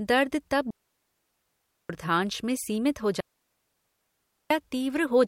दर्द तब चतुर्थांश में सीमित हो जाता पीड़ा तीव्र हो